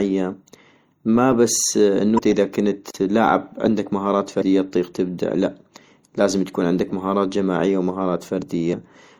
، ما بس يعني انو انت اذا كنت لاعب عندك مهارات فردية اطيق تبدع لأ، لازم تكون عندك مهارات جماعية ومهارات فردية،